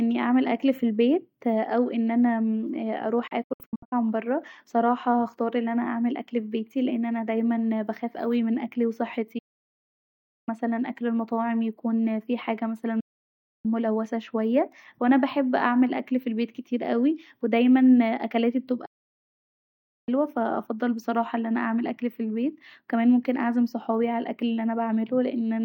أن انا اعمل اكل في البيت وان انا اروح مطعم برا صراحه هختار أن انا اعمل اكل في بيتي لأن انا دايما بخاف اوي من اكلي وصحتي مثلا اكل المطاعم تكون فيه حاجه مثلا ملوثه شويه وانا بحب اعمل اكل في البيت كتير اوي ودايما الكاتب لازم حلوه ف انا اتمني ان اعمل اكل في البيت وكمان ممكن أعزم صحابي علي الاكل الي أنا بعمله لأن ااا